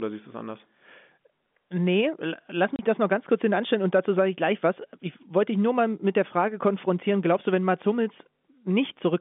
Oder siehst du es anders? Nee, lass mich das noch ganz kurz hinanstellen und dazu sage ich gleich was. Ich wollte dich nur mal mit der Frage konfrontieren, glaubst du, wenn Mats Hummels nicht